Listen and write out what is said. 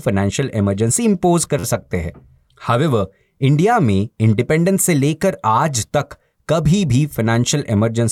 financial emergency impose कर सकते हैं हावेवर इंडिया में इंडिपेंडेंस से लेकर आज तक कभी भी फाइनेंशियल इमरजेंसी